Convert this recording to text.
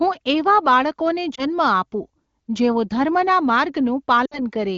હું એવા બાળકોને જન્મ આપું, જેઓ ધર્મના માર્ગનું પાલન કરે!